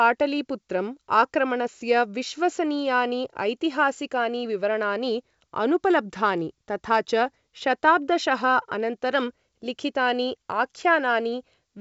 पाटलिपुत्रम् आक्रमणस्य विश्वसनीयानि ऐतिहासिकानि विवरणानि अनुपलब्धानि तथा च शताब्दशः अनन्तरं लिखितानि आख्यानानि